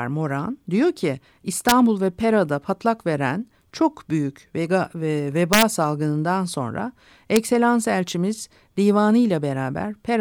Moran. Diyor ki İstanbul ve Pera'da patlak veren çok büyük vega ve veba salgınından sonra ekselans elçimiz divanı ile beraber